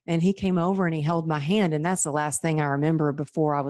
And he came over and he held my hand. And that's the last thing I remember before I was